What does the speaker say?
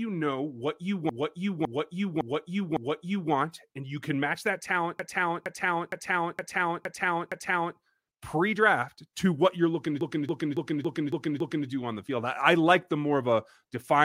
you know what you want and you can match that talent pre-draft to what you're looking to do on the field. I, I like the more of a defined